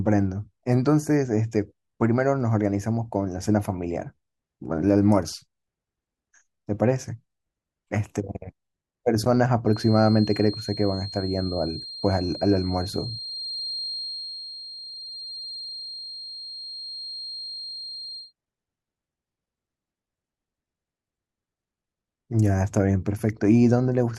comprendo. Entonces, este, primero nos organizamos con la cena familiar, bueno, el almuerzo, ¿te parece? Este, personas aproximadamente creo que sé que van a estar yendo al, pues, al, al almuerzo. Ya, está bien, perfecto. ¿Y dónde le